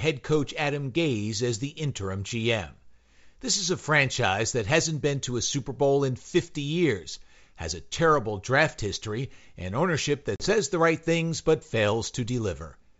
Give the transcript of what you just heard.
head coach Adam Gase as the interim GM. This is a franchise that hasn't been to a Super Bowl in 50 years, has a terrible draft history, and ownership that says the right things but fails to deliver.